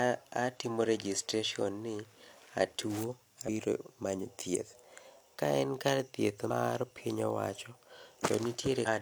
atimo registration ni atuo abiro manyo thieth. Ka en kar thieth mar piny owacho, to nitiere kad